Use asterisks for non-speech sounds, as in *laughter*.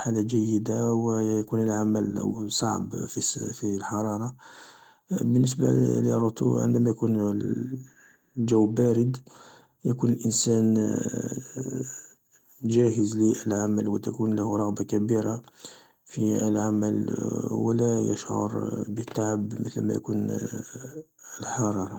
حالة جيدة، ويكون العمل و-صعب في الحرارة. بالنسبة لرطو عندما يكون ال *hesitation* جو بارد، يكون الإنسان *hesitation* جاهز للعمل وتكون له رغبة كبيرة في العمل *hesitation* ولا يشعر بالتعب مثل ما يكون *hesitation* الحرارة.